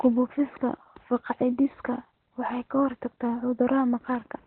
Ku buufinta fungicides waxay ka hortagtaa cudurrada maqaarka.